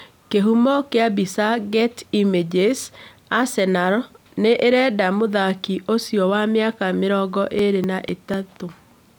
Kĩhumio kĩa mbica, Getty Images. Arsenal nĩĩrenda mũthaki ũcio wa mĩaka mĩrongo ĩĩrĩ na ithatũ